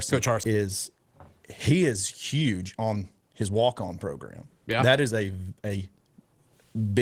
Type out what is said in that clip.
Coach Harsin. is he is huge on his walk-on program. Yeah, that is a a